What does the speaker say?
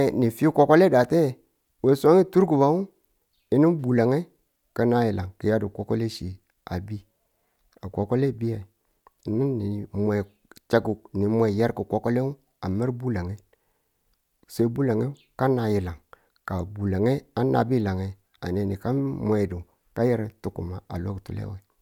ni fi kwakwale datu we swang turkubuang yinu bulange ki̱ nayilan ki̱yadu kwakwalechi a bi. Ka kwakwale abi yinu ni mwe yarku kwakwalemu a mar bulange sai bulange ka na yilang ka bulange a nabi yilang, a ne ni ka mwe yarku tukum we